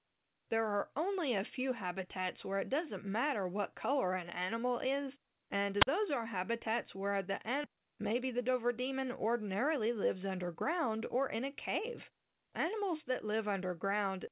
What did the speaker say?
There are only a few habitats where it doesn't matter what color an animal is, and those are habitats where the animal Maybe the Dover demon ordinarily lives underground or in a cave. Animals that live underground